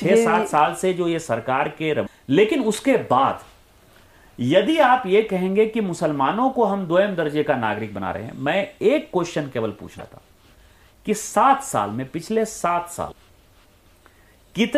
छः सात साल से जो ये सरकार के लेकिन उसके बाद यदि आप ये कहेंगे कि मुसलमानों को हम दोयम दर्जे का नागरिक बना रहे हैं मैं एक क्वेश्चन केवल पूछना चाहता कि सात साल में पिछले सात साल कितने